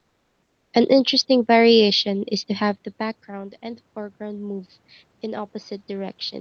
An interesting variation is to have the background and foreground move in "opposite" directions.